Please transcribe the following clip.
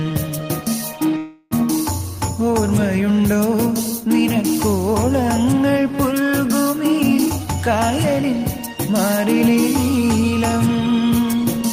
ഓർമ്മയുണ്ടോ നിനക്കോളങ്ങൾ കായലിൽ മറിലെ നീലം